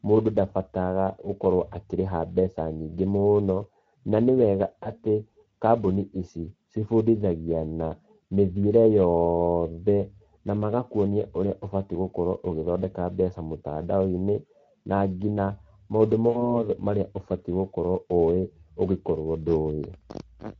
mũndũ ndabataraga gũkorwo akarĩha mbeca nyingĩ mũno, na nĩ wega atĩ kambuni ici cibundithagia na mĩthiĩre yothe na magakwonia ũrĩa ũbatie gũkorwo ũgĩthondeka mbeca mĩtandao-inĩ na nginya maũndũ mothe marĩa ũbatie gũkorwo ũĩ ũngĩkorwo ndũĩ.